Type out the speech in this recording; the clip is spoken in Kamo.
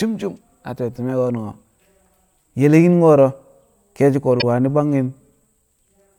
cum cum a te̱ti̱me̱ ko̱nu̱n yelekin ko̱ro̱ ke̱e̱shi̱ ko̱du̱ wani̱ bwangki̱n.